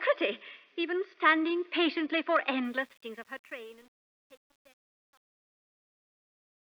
alacrity, even standing patiently for endless fittings of her train and taking lessons in how to make a court bow. Yes, I,